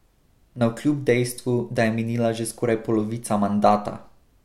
Navkljub dejstvu, da je minila že skoraj polovica mandata!